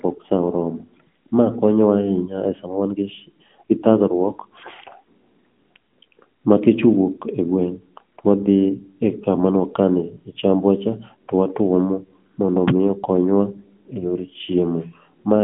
pook saa oromo. Maa konyowa ahinya sama wan gi dhagruok ma kech owuok egweng' to wadhii e kama nwakane e chambwacha to watuomo mondo mi okonywa eyore chiemo. Mae